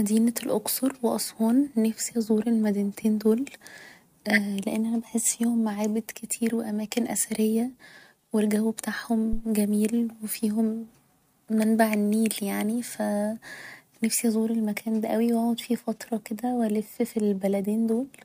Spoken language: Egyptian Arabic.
مدينة الأقصر و أسوان نفسي ازور المدينتين دول لأن أنا بحس فيهم معابد كتير و أماكن اثرية و الجو بتاعهم جميل و فيهم منبع النيل يعني ف نفسي ازور المكان ده اوي و اقعد فيه فترة كده و الف في البلدين دول